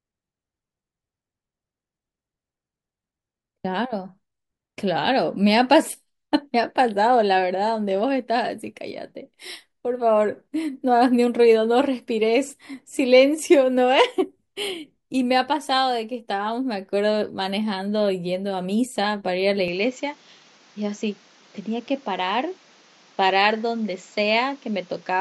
Claro. Claro, me ha pasado, me ha pasado, la verdad, donde vos estás, así cállate. Por favor, no hagas ni un ruido, no respires, silencio, ¿no es? Y me ha pasado de que estábamos, me acuerdo, manejando, y yendo a misa para ir a la iglesia, y yo así, tenía que parar, parar donde sea que me tocaba,